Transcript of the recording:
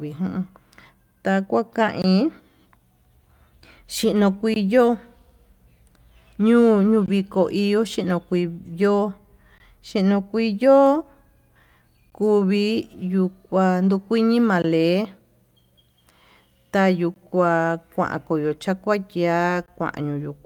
o'on takua kain xhinokui yo'ó ñoo iño viko xhinokui yo'ó xhinoki yo'ó kuviiyuu kuan nakeivale, tayuu kuan kuan tavicha kuakan tayuyu